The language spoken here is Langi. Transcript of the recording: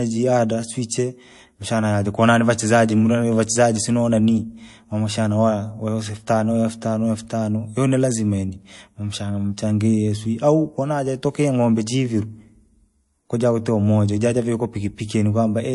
jiada sijui chee, shana jikonana niva chezaji umula vachezaji sionanii umushana owa oyosi elfu tano oyo elfu tano oyo elfu tano oyo ni lazima yaani. Maamshana mumchangie sijui au konaji toka ing'ombe jiiviri. Kujautoo umoja ijajavie kwa pikipiki yani kwamba iji